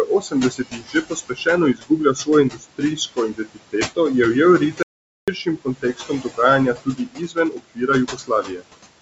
osemdesetih že pospešeno izgubljal svojo industrijsko identiteto, je ujel ritem širšim kontekstom dogajanja tudi izven okvira Jugoslavije.